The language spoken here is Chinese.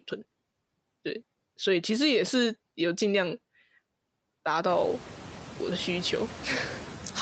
豚。对，所以其实也是有尽量达到我的需求，好